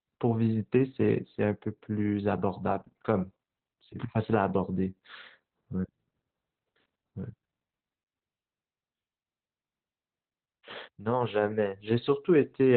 pour visiter, c'est, c'est un peu plus abordable, comme, c'est plus facile à aborder. Ouais. ouais. Non, jamais. J'ai surtout été